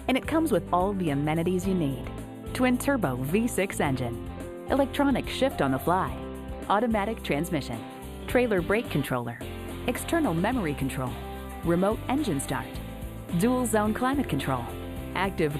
And it comes with all the amenities you need. Twin turbo V6 engine, electronic shift on the fly, automatic transmission, trailer brake controller, external memory control, remote engine start, dual zone climate control, active